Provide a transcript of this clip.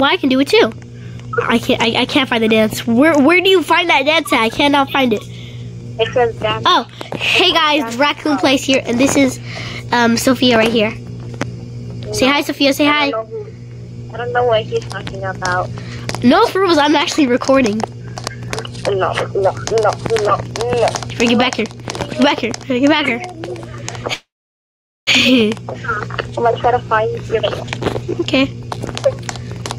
why I can do it too. I can't. I, I can't find the dance. Where Where do you find that dance at? I cannot find it. It says dance. Oh, hey guys, Raccoon Plays here, and this is um Sophia right here. Say hi, Sophia. Say hi. I don't know what he's talking about. No, for I'm actually recording. No, no, no, no, no. Bring it back here. Bring it back here. Bring it back here. I'm gonna try to find your video. Okay.